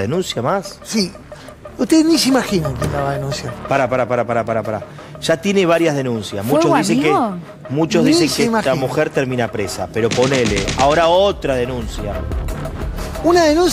denuncia más? Sí. Ustedes ni se imaginan que la va a denunciar. Para, para, para, para, para, Ya tiene varias denuncias. Muchos dicen que, muchos dicen que esta mujer termina presa, pero ponele. Ahora otra denuncia. Una denuncia